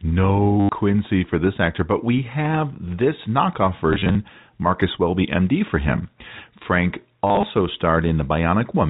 No Quincy for this actor, but we have this knockoff version, Marcus Welby MD, for him. Frank also starred in The Bionic